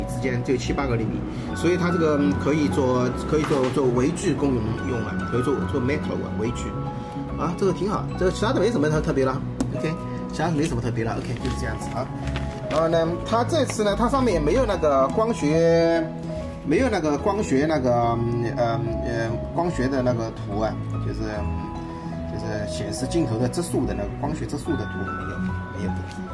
之间就七八个厘米，所以它这个可以做可以做做微距功能用了，可以做做 macro 微距。啊，这个挺好，这个其他的没什么特特别了。OK，其他没什么特别了。OK，就是这样子啊。然后呢，它这次呢，它上面也没有那个光学。没有那个光学那个呃呃光学的那个图啊，就是就是显示镜头的质数的那个光学质数的图没有没有